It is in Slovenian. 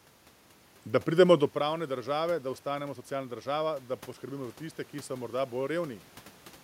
Da pridemo do pravne države, da ostanemo socialna država, da poskrbimo za tiste, ki so morda bolj revni.